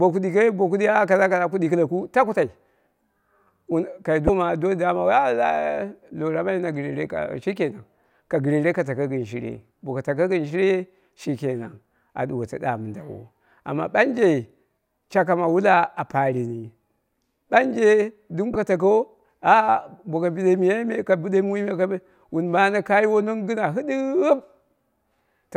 ku dike ah kaza, kaza taku tai, kai doma do dammawu ah ah lowo rammai na gɨrere shi kenan, ka gɨrere ka tako gɨn shire, boka tako gɨn shire shi kenan a ɗuwoto ɗa mɨndawo amma ɓanje shaka wula a paghɨreni, ɓanje ko boko biɗe miyai me ka biɗe mui me wun ma kayiwo non gɨna ɗɨgɨm